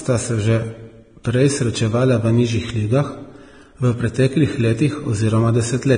sta se že prej srečevala v nižjih ligah, v preteklih letih oziroma desetletjih.